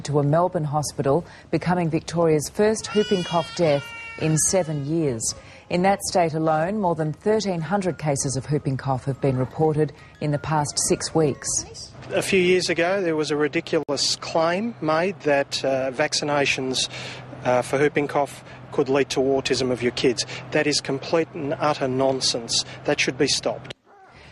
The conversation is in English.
to a Melbourne hospital, becoming Victoria's first whooping cough death in seven years. In that state alone, more than 1,300 cases of whooping cough have been reported in the past six weeks. A few years ago, there was a ridiculous claim made that uh, vaccinations uh, for whooping cough could lead to autism of your kids. That is complete and utter nonsense. That should be stopped.